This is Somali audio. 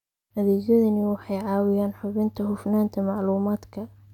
Adeegyadani waxay caawiyaan hubinta hufnaanta macluumaadka.